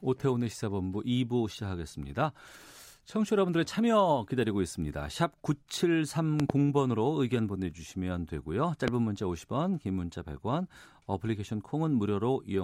오태훈의 시사본부 2부 시작하겠습니다. 청취자 여러분들의 참여 기다리고 있습니다. 샵 9730번으로 의견 보내주시면 되고요. 짧은 문자 50원, 긴 문자 100원, 어플리케이션 콩은 무료로 이용할